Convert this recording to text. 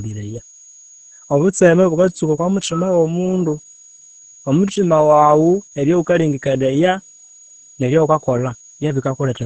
Obutseme bukatsuka okwa muthima wo mundu. Omuthima wawu ebyaghukalengekanaya nebya ghukakolha byebikakulethera